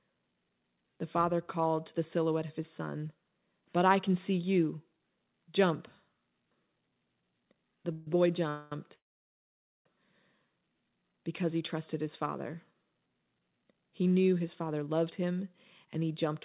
The father called to the silhouette of his son, But I can see you. Jump. The boy jumped because he trusted his father. He knew his father loved him, and he jumped